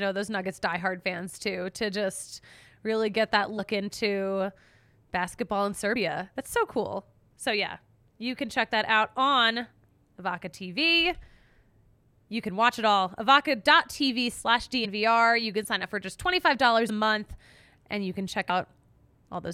know those Nuggets diehard fans too to just really get that look into basketball in Serbia. That's so cool. So yeah, you can check that out on Vaka TV. You can watch it all. Evoca.tv slash DNVR. You can sign up for just $25 a month and you can check out all those